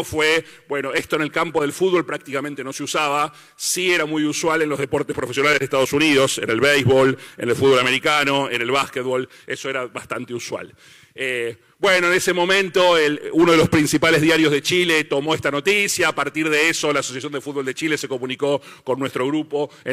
fue, bueno, esto en el campo del fútbol prácticamente no se usaba, sí era muy usual en los deportes profesionales de Estados Unidos, en el béisbol, en el fútbol americano, en el básquetbol, eso era bastante usual. Eh, bueno, en ese momento uno de los principales diarios de Chile tomó esta noticia, a partir de eso la Asociación de Fútbol de Chile se comunicó con nuestro grupo en